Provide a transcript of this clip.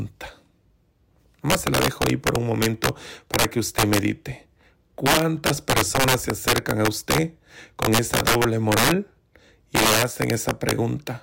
Más se la dejo ahí por un momento para que usted medite. ¿Cuántas personas se acercan a usted con esa doble moral y le hacen esa pregunta?